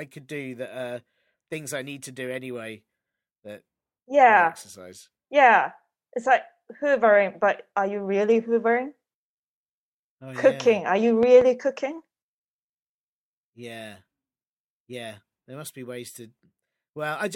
I could do that are things I need to do anyway. That yeah, exercise yeah, it's like hoovering, but are you really hoovering? Oh, yeah. Cooking, are you really cooking? Yeah, yeah. There must be ways to. Well, I,